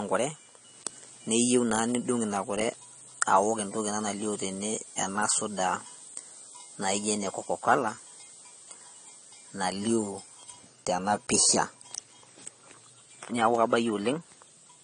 enkure neyeu naa nidung ina kure awok entoki ena nalio tene ena suda naijio ene coca cola nalio tenapisha niaku kabayie oleng